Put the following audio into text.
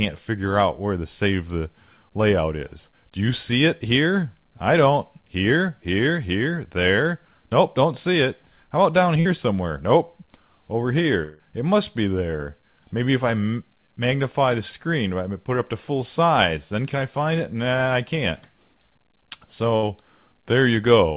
can't figure out where the save the layout is. Do you see it here? I don't. Here, here, here, there. Nope, don't see it. How about down here somewhere? Nope. Over here. It must be there. Maybe if I magnify the screen, if I put it up to full size, then can I find it? Nah, I can't. So there you go.